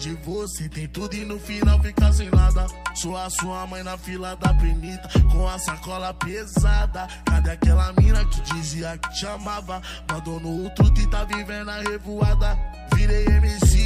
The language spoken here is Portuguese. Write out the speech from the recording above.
você tem tudo e no final fica sem nada. Sou a sua mãe na fila da penita, com a sacola pesada. Cadê aquela mina que dizia que te amava? Mandou no outro e tá vivendo a revoada. Virei MC,